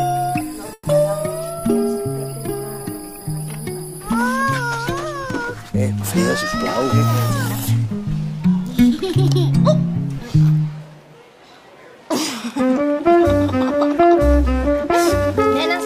Eh, Frida, sisplau. Uh! Nenes,